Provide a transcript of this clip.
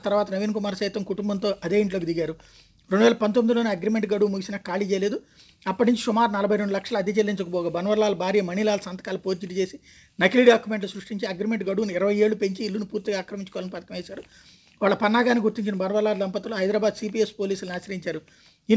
తర్వాత నవీన్ కుమార్ సైతం కుటుంబంతో అదే ఇంట్లోకి దిగారు రెండు వేల పంతొమ్మిదిలోనే అగ్రిమెంట్ గడువు ముగిసినా ఖాళీ చేయలేదు అప్పటి నుంచి సుమారు నలభై రెండు లక్షలు అద్దె చెల్లించకపోగా బన్వర్లాల్ భార్య మణిలాల్ సంతకాలు పోర్చిటి చేసి నకిలీ డాక్యుమెంట్లు సృష్టించి అగ్రిమెంట్ గడువును ఇరవై ఏళ్ళు పెంచి ఇల్లును పూర్తిగా ఆక్రమించుకోవాలని పథకం వేశారు వాళ్ళ పన్నాగాన్ని గుర్తించిన బన్వర్లాల్ దంపతులు హైదరాబాద్ సిపిఎస్ పోలీసులను ఆశ్రయించారు ఈ